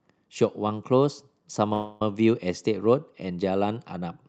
Siok Wan Close Sommerville Estate Road and Jalan Arnap